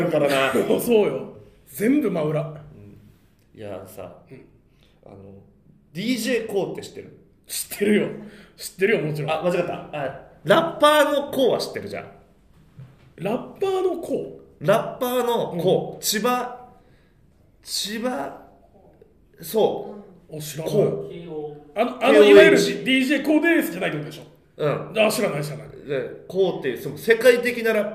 るからな そうよ全部真裏、うん、いやさ、うん、あの DJ コーって知ってる知ってるよ知ってるよもちろんあ間違ったあラッパーのコーは知ってるじゃんラッパーのコーラッパーのコー、うん、千葉千葉そうお知らないあのあのいわゆる DJ コーデースじゃないってことでしょうんあ知らない知らないでこうっていうその世界的なラッ